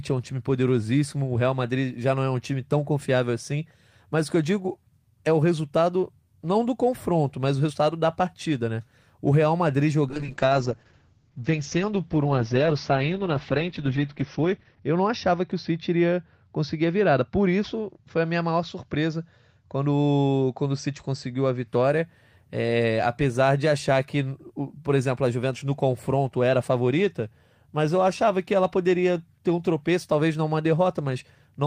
é um time poderosíssimo, o Real Madrid já não é um time tão confiável assim, mas o que eu digo é o resultado não do confronto, mas o resultado da partida, né? O Real Madrid jogando em casa, vencendo por 1 a 0, saindo na frente do jeito que foi, eu não achava que o City iria conseguir a virada. Por isso foi a minha maior surpresa quando, quando o City conseguiu a vitória. É, apesar de achar que, por exemplo, a Juventus no confronto era a favorita, mas eu achava que ela poderia ter um tropeço, talvez não uma derrota, mas não